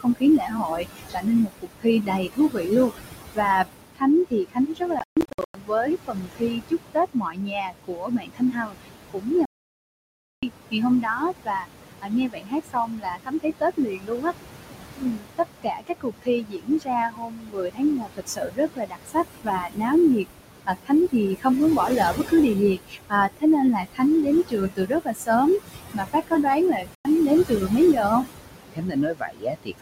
không khí lễ hội tạo nên một cuộc thi đầy thú vị luôn. Và Khánh thì Khánh rất là ấn tượng với phần thi Chúc Tết Mọi Nhà của bạn Thanh Hằng cũng là thi ngày hôm đó và à, nghe bạn hát xong là Khánh thấy Tết liền luôn á. Ừ, tất cả các cuộc thi diễn ra hôm 10 tháng 1 thật sự rất là đặc sắc và náo nhiệt. À, Khánh thì không muốn bỏ lỡ bất cứ điều gì, à, thế nên là Khánh đến trường từ rất là sớm. Mà Phát có đoán là Khánh đến từ mấy giờ không? Khánh đã nói vậy á, thì